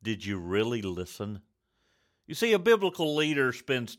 Did you really listen? You see, a biblical leader spends